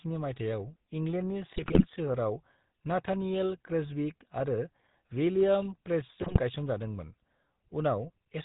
माइथायाव इंग्लेन्डनि शेफिल्ड सोहोराव नाथानिएल क्रेसबिक आरो बिलियम प्रेस्टजों गायसनजादोंमोन, उनाव